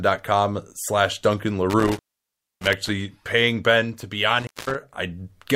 patreon.com slash Duncan actually paying Ben to be on here. I'm